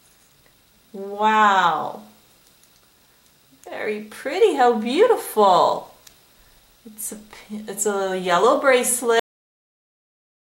Wow. Very pretty. How beautiful. It's a, it's a yellow bracelet